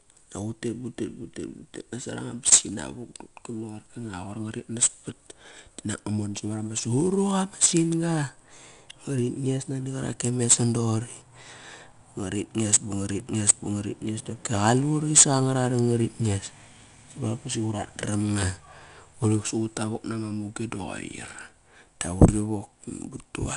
Nak utet, butet, butet, butet nasoranga ba sinavuk koir ngarit nas pat. Dat ngamon samat ama suruqa ma sin-ga. Ngarit nges nani qarak e mesan doqori. Ngarit nges, bangarit nges bangarit nges dopki qaluri sanganga rarang i ngari nges ba bosi urat naram nga. Urik suqut tavok nama muga da qoir, dap uri vok but ualat